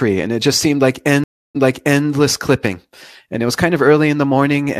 tree, and it just seemed like endless clipping. And it was kind of early in the morning,